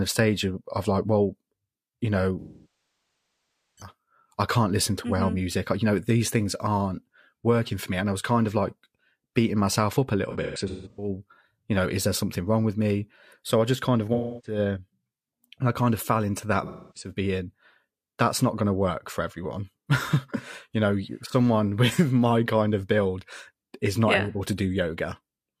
of stage of, of like, well, you know, I can't listen to mm-hmm. music. You know, these things aren't working for me. And I was kind of like beating myself up a little bit because it's like, well, you know, is there something wrong with me? So I just kind of to, I kind of fell into that being, that's not going to work for everyone. you know, someone with my kind of build is not yeah. able to do yoga.